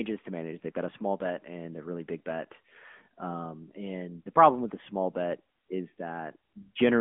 ranges to manage. They've got a small bet and a really big bet. Um, and the problem with the small bet is that